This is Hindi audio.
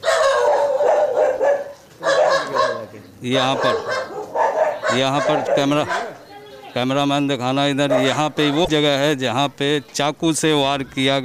यहाँ पर यहाँ पर कैमरा कैमरामैन दिखाना इधर यहाँ पे वो जगह है जहाँ पे चाकू से वार किया